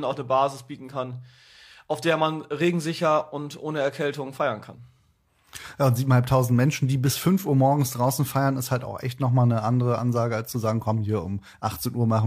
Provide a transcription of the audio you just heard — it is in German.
auch eine Basis bieten kann, auf der man regensicher und ohne Erkältung feiern kann. Ja, und 7.500 Menschen, die bis 5 Uhr morgens draußen feiern, ist halt auch echt nochmal eine andere Ansage, als zu sagen, komm, hier um 18 Uhr machen